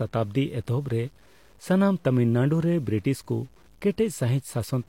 ᱥᱚᱛᱟᱵᱫᱤ ᱮᱛᱚᱦᱚᱵᱨᱮ, ᱥᱟᱱᱟᱢ ᱛᱟᱢᱤᱞᱱᱟᱲᱩᱨᱮ ᱵᱨᱤᱴᱤᱥ ᱠᱩ ᱠᱮᱴᱮᱡᱥᱟᱹᱦᱤᱡ ᱥᱟᱥᱚᱱ